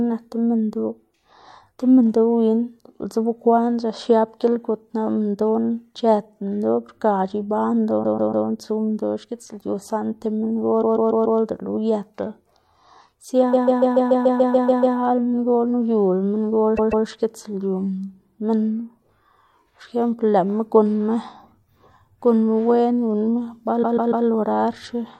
nak ti minndoꞌ, ti minndoꞌ win diꞌltsa bekwaꞌn c̲h̲a ba xiab gilgut nap lëꞌ minndoꞌ c̲h̲ët minndoꞌ gac̲h̲a iban minndoꞌ tsu minndoꞌ xkitslyu, saꞌnda ti minndol dele uyëtla, siala minngol knu uyula minngol xkitslyu minn, por ejemplo lëꞌma gunnma gunnma wen gunnma balorar xe-